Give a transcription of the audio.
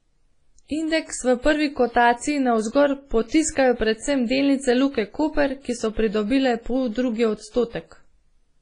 Indeks v prvi kotaciji navzgor potiskajo predvsem delnice Luke Koper, ki so pridobile poldrugi odstotek.